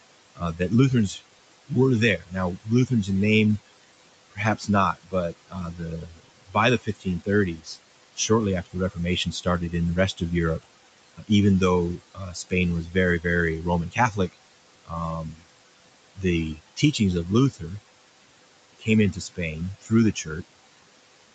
uh, that Lutherans were there. Now, Lutherans in name Perhaps not, but uh, the by the 1530s, shortly after the Reformation started in the rest of Europe, uh, even though uh, Spain was very, very Roman Catholic, um, the teachings of Luther came into Spain through the church and